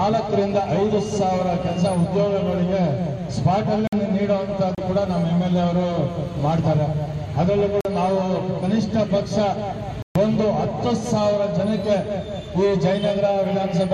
ನಾಲ್ಕರಿಂದ ಐದು ಸಾವಿರ ಕೆಲಸ ಉದ್ಯೋಗಗಳಿಗೆ ಅಲ್ಲೇ ನೀಡುವಂತದ್ದು ಕೂಡ ನಮ್ಮ ಎಮ್ ಎಲ್ ಎ ಅವರು ಮಾಡ್ತಾರೆ ಅದರಲ್ಲೂ ಕೂಡ ನಾವು ಕನಿಷ್ಠ ಪಕ್ಷ ಒಂದು ಹತ್ತು ಸಾವಿರ ಜನಕ್ಕೆ ಈ ಜಯನಗರ ವಿಧಾನಸಭಾ